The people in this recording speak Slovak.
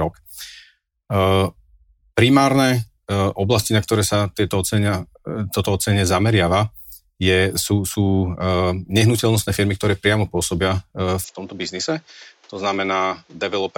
rok. A primárne oblasti, na ktoré sa tieto ocenia, toto ocenie zameriava, je, sú, sú uh, nehnuteľnostné firmy, ktoré priamo pôsobia uh, v tomto biznise. To znamená developerské